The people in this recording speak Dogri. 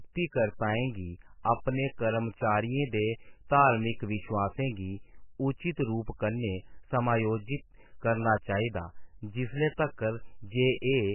नियुक्ति कर्ताएं गी अपने कर्मचारियें दे धार्मिक विश्वासें गी ’’उचित रूप कन्नै समायोजित’’ करना चाहिदा, जिसले तक्कर जे एह्